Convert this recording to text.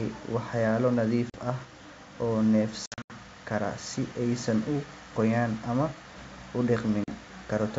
walxo nadiif ah oo neefsan kara si aysan u qoyaan ama u qudhmin. Karootada